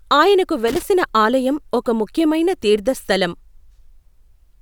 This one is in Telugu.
ఆయనకు వెలసిన ఆలయం ఒక ముఖ్యమైన తీర్థస్థలం.